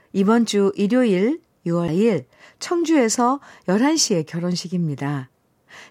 이번 주 일요일 6월 4일 청주에서 11시에 결혼식입니다.